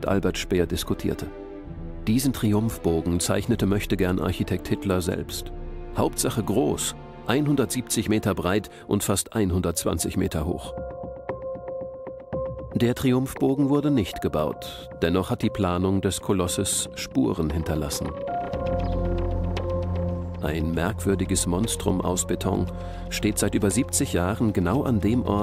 Albert Speer diskutierte. Diesen Triumphbogen zeichnete Möchtegern Architekt Hitler selbst. Hauptsache groß, 170 Meter breit und fast 120 Meter hoch. Der Triumphbogen wurde nicht gebaut, dennoch hat die Planung des Kolosses Spuren hinterlassen. Ein merkwürdiges Monstrum aus Beton steht seit über 70 Jahren genau an dem Ort,